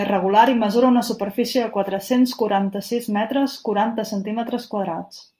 irregular i mesura una superfície de quatre-cents quaranta-sis metres, quaranta decímetres quadrats.